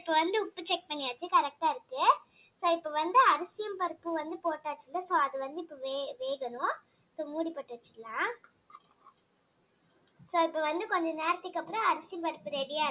இப்போ வந்து உப்பு செக் பண்ணியாச்சு கரெக்டாக இருக்குது ஸோ இப்போ வந்து அரிசியும் பருப்பு வந்து போட்டாச்சுல்ல ஸோ அது வந்து இப்போ வே வேகணும் ஸோ மூடி போட்டு வச்சிடலாம் ஸோ இப்போ வந்து கொஞ்சம் நேரத்துக்கு அப்புறம் அரிசி பருப்பு ரெடியாக